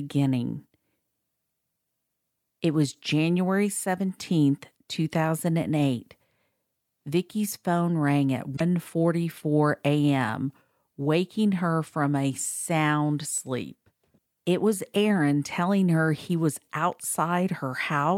beginning. It was January 17th, 2008. Vicky's phone rang at 1:44 a.m., waking her from a sound sleep. It was Aaron telling her he was outside her house